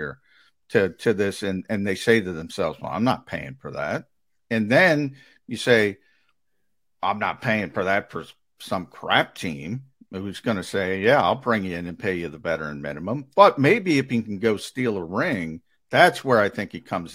to to this and and they say to themselves well i'm not paying for that and then you say i'm not paying for that for some crap team who's going to say, Yeah, I'll bring you in and pay you the veteran minimum. But maybe if he can go steal a ring, that's where I think he comes